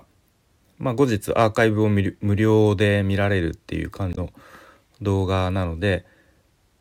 ま後日アーカイブを無料で見られるっていう感の動画なので、